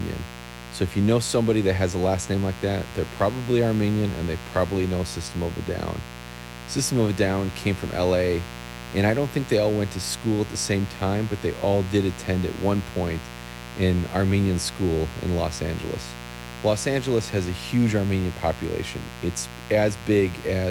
So if you know somebody that has a last name like that, they're probably Armenian and they probably know System of a Down. System of a Down came from LA, and I don't think they all went to school at the same time, but they all did attend at one point in Armenian school in Los Angeles. Los Angeles has a huge Armenian population. It's as big as